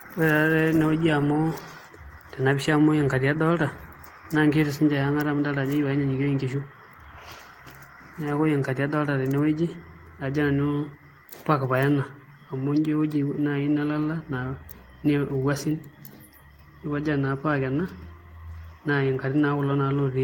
Ore taatoi tenewueji, tene pisha amu ingati adolita naa nkishu e ang'ata amu idolita ajo eyiu enyanyukieyu nkishu, neeku ingati adolta tewuei park paye ena amu ijio ewueji naai nelala naa wuasin neeku ajo enaa park ena neeku ingati naa kulo ootii